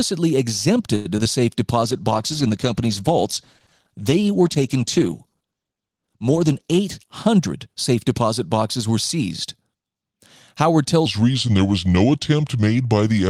exempted the safe deposit boxes in the company's vaults, they were taken too. More than 800 safe deposit boxes were seized. Howard tells Reason there was no attempt made by the FBI